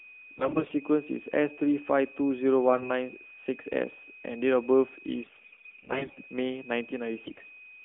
number sequence is S thirty five two zero one nines six S and date of birth is ninth May nineteen ninety six